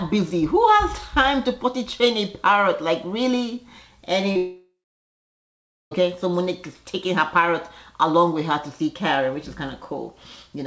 busy, who has time to potty train a parrot? Like really? Any okay? So Monique is taking her parrot along with her to see Karen, which is kind of cool. You